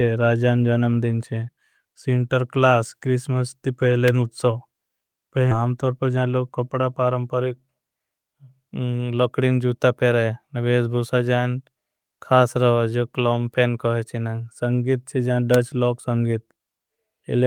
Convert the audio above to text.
चे राजान जनम दिन चे इंटर क्लास क्रिस्मस। ती पहलेन उच्छव पहनावा हाम तरपो जहाँ लोग कपड़ा पारंपरिक। लोगडीन जूता पेरे भूसा जाँ खास रहो जो क्लॉम पेन कहे चे नांग। संगीत चे जाँ डर्श लोग संगीत